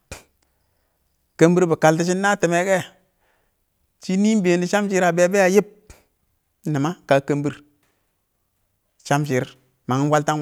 kambɪr bɪ kaltɔ shɪn na tɪmmɛ kɛ, shɪn nɪ ɪng been dɪ sham shɪr ə bɛ ya yɪb, ɪng nɪmə ɪng kə kambir sham shɪr, məng wəl təng